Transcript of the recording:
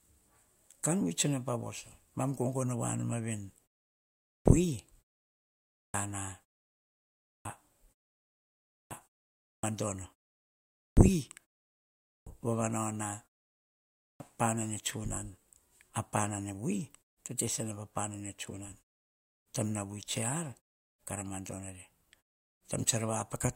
Kanwi tsuna pavoso mam gongono wanoma veni avu tana a mamadono kawi vavanao na panane tsunan, a panane wi to te sisio ena pa panane tsunan tsa tsue a ar kora mando nuere taim tsara vapaka